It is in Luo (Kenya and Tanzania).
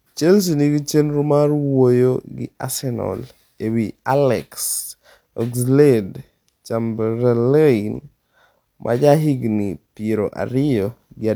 Chelsea nigi chenro mar wuoyo gi Arsenal ewi Alex Oxlade-Chamberlain, ma jahigni piero ariyo gi